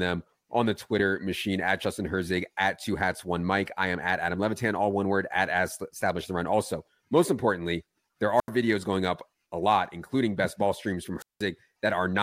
them on the Twitter machine at Justin Herzig, at Two Hats One Mike. I am at Adam Levitan, all one word, at As Establish the Run. Also, most importantly, there are videos going up a lot, including best ball streams from Herzig that are